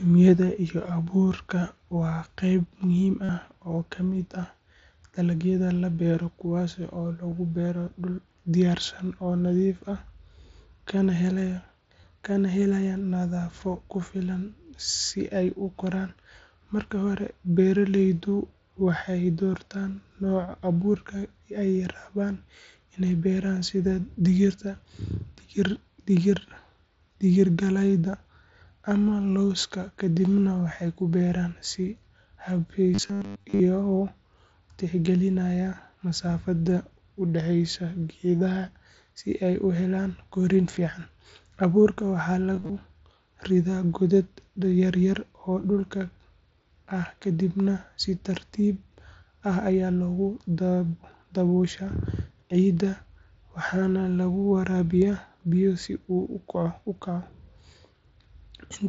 Legume-yada iyo abuurka waa qayb muhiim ah oo ka mid ah dalagyada la beero kuwaas oo lagu beero dhul diyaarsan oo nadiif ah kana helaya nafaqo ku filan si ay u koraan. Marka hore beeraleydu waxay doortaan nooca abuurka ay rabaan inay beeraan sida digirta, digirgalayda ama lowska kadibna waxay ku beeraan si habeysan iyagoo tixgelinaya masaafada u dhexeysa geedaha si ay u helaan korriin fiican. Abuurka waxaa lagu ridaa godad yar yar oo dhulka ah kadibna si tartiib ah ayaa loogu dabooshaa ciidda waxaana lagu waraabiyaa biyo si uu u kaco.